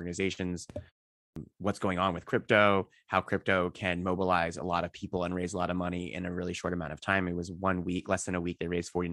organizations, um, what's going on with crypto, how crypto can mobilize a lot of people and raise a lot of money in a really short amount of time. It was one week, less than a week, they raised $49